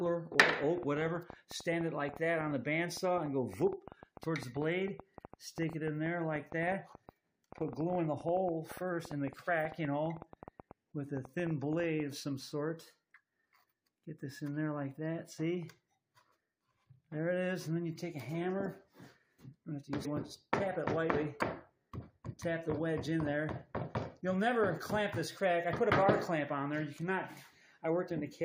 or oak, whatever. Stand it like that on the bandsaw and go whoop towards the blade. Stick it in there like that. Put glue in the hole first in the crack, you know, with a thin blade of some sort. Get this in there like that. See? There it is. And then you take a hammer. You don't have to use one. Just tap it lightly. Tap the wedge in there. You'll never clamp this crack. I put a bar clamp on there. You cannot. I worked in the